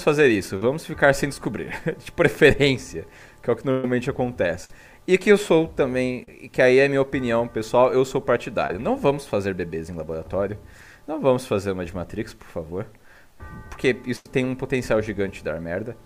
fazer isso, vamos ficar sem descobrir, de preferência, que é o que normalmente acontece. E que eu sou também, que aí é minha opinião pessoal, eu sou partidário. Não vamos fazer bebês em laboratório, não vamos fazer uma de Matrix, por favor, porque isso tem um potencial gigante de dar merda.